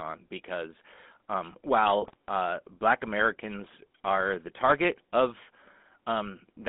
on because um, while uh, black Americans are the target of um,